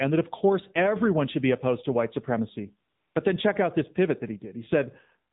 and that of course everyone should be opposed to white supremacy. But then check out this pivot that he did. He said,